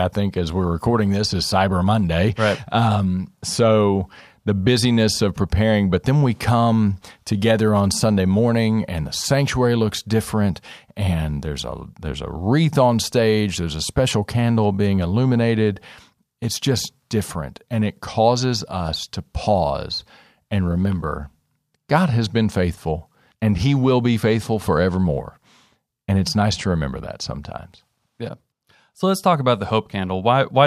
I think, as we're recording this, is Cyber Monday. Right. Um, so the busyness of preparing, but then we come together on Sunday morning, and the sanctuary looks different. And there's a there's a wreath on stage. There's a special candle being illuminated it's just different. And it causes us to pause and remember God has been faithful and he will be faithful forevermore. And it's nice to remember that sometimes. Yeah. So let's talk about the hope candle. Why, why